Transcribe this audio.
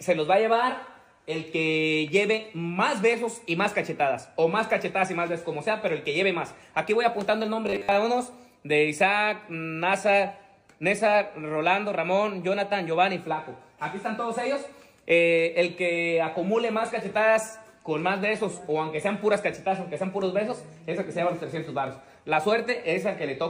se los va a llevar el que lleve más besos y más cachetadas. O más cachetadas y más besos, como sea, pero el que lleve más. Aquí voy apuntando el nombre de cada uno. De Isaac, Nasa, Nesa, Rolando, Ramón, Jonathan, Giovanni, Flaco. Aquí están todos ellos. Eh, el que acumule más cachetadas con más besos, o aunque sean puras cachetadas, aunque sean puros besos, es que se lleva los 300 baros. La suerte es el que le